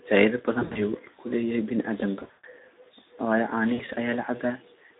faidho badhan ayu kulehyay binaadamka wayo canihisa aya lacaba,